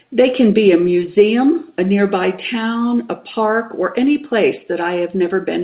They can be a museum, a nearby town, a park, or any place that I have never been